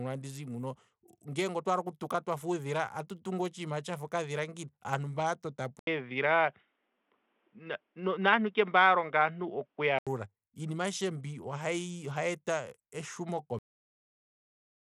muno andizi motshilongo muno, ngeenge otwaala okutuka twafa uudhila, atu tungu otshiima tshafa okadhila ngiini, aantu mba ya tota po eedhila, naantu ike mba yiilonga oku yalula, iinima ayishe mbi ohayi eta eshumo komesho,